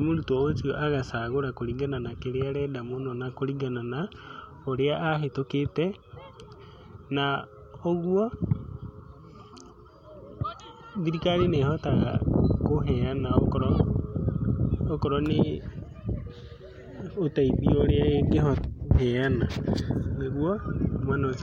mũrutwo ũcio agacagũra kũringana na kĩrĩa arenda mũno na kũringana na ũrĩa ahĩtũkĩte. Na ũguo, thikari nĩĩhotaga kũheana okorwo, okorwo nĩũteithio ũrĩa ĩngĩhota kũheana nĩguo mwana ũcio